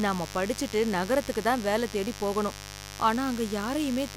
நாம படிச்சிட்டு நகரத்துக்கு தான் வேல தேடி போகணும், ஆனா அங்க யாரையுமே